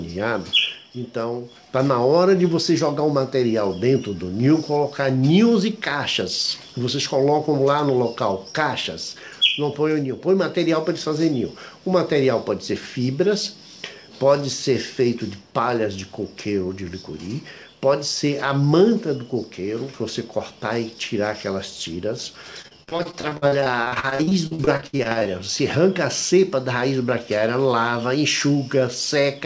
harmoniados. Então está na hora de você jogar o material dentro do ninho, colocar ninhos e caixas. Vocês colocam lá no local caixas não põe o ninho, põe material para eles fazerem ninho. O material pode ser fibras, pode ser feito de palhas de coqueiro ou de licuri, pode ser a manta do coqueiro, que você cortar e tirar aquelas tiras, pode trabalhar a raiz do braquiária, Você arranca a cepa da raiz do braquiária, lava, enxuga, seca